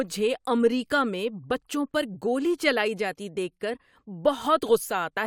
مجھے امریکہ میں بچوں پر گولی چلائی جاتی دیکھ کر بہت غصہ آتا